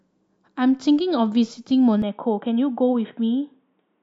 I'm thinking of visiting Monaco can you go with me